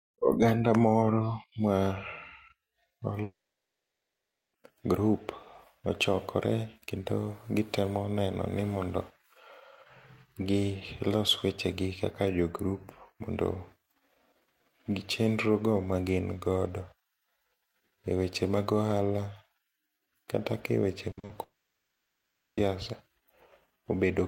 Oganda moro maoloso group ochokore kendo gitemo nenoni mondo gilos wechegi kaka jo group mondo gi chenro go magin godo e weche mag ohala kata ka e weche moko siasa obedo